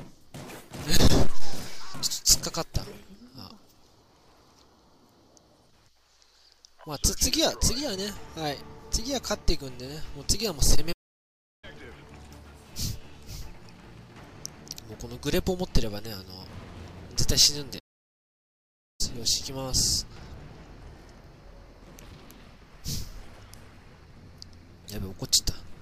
と突っかかった。まあ、次は、次はね、はい。次は勝っていくんでね、もう次はもう攻めもうこのグレポを持ってればね、あの、絶対死ぬんで、す。よし、行きます。やべ、怒っちゃっ